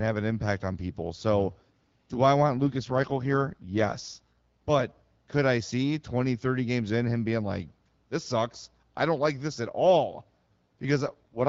have an impact on people. So do I want Lukas Reichel here? Yes. But could I see 20, 30 games in him being like, this sucks. I don't like this at all? Because what